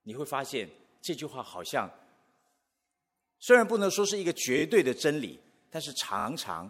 你会发现这句话好像虽然不能说是一个绝对的真理，但是常常